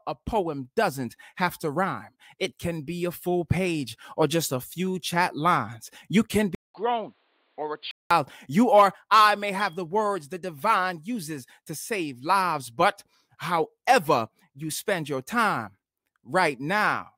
a poem doesn't have to rhyme. It can be a full page or just a few chat lines. You can be grown or a child. You or I may have the words the divine uses to save lives, but however you spend your time right now